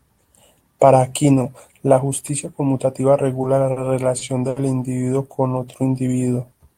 Para Aquino, la justicia conmutativa regula la relación del individuo con otro individuo.